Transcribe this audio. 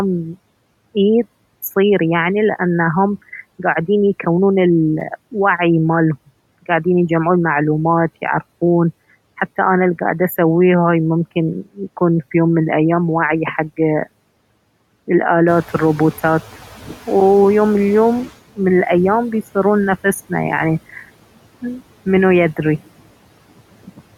الايام ايه تصير يعني لانه هم قاعدين يكونون الوعي مالهم قاعدين يجمعون معلومات يعرفون حتى انا الي قاعدة اسويه هاي يمكن يكون في يوم من الايام وعي حق الالات الروبوتات ويوم من اليوم من الايام بيصيرون نفسنا يعني منو يدري